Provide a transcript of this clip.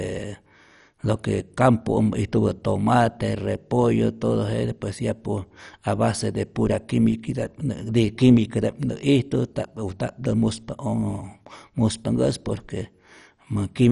lo que campo'ojmä ijtupä tomate, repollo, todo jete pues ya por a base de pura quimiquita'p de quimiquita'p nä ijtu, ntap ntaptä muspa oou muspa nkäsä por que ma